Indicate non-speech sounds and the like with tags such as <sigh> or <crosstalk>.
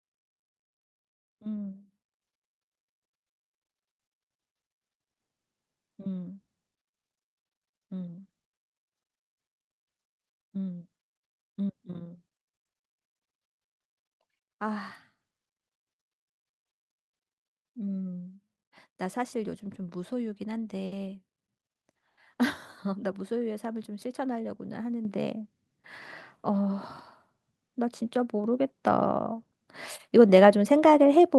음, 음, 음. 음. 음, 음. 아, 음. 나 사실 요즘 좀 무소유긴 한데, <laughs> 나 무소유의 삶을 좀 실천하려고는 하는데, 어, 나 진짜 모르겠다. 이건 내가 좀 생각을